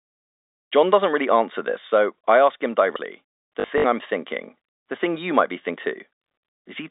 John doesn't really answer this, so I ask him directly the thing I'm thinking, the thing you might be thinking too. Is he